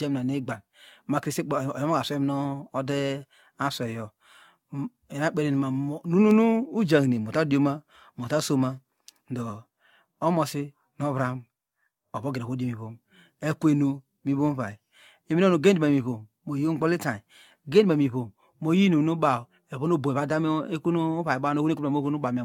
na nu igban makrese oyi omako sweymunu de asweyo enamkperieni mama nunu ujahine motadioma mota soma omosi nu ovram ovu ogenovu odiomi vom ekwenu mivrom uvay ebine okinu gendionomaviom moyi ungbolitan gendiomamvom moyinumbaw evon obo evoda ekun uvaybaw ohono ekotun manu ohonu baw